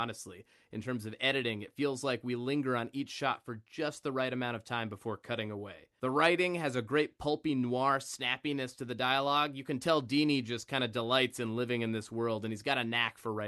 honestly. In terms of editing, it feels like we linger on each shot for just the right amount of time before cutting away. The writing has a great pulpy noir snappiness to the dialogue. You can tell Dini just kind of delights in living in this world, and he's got a knack for writing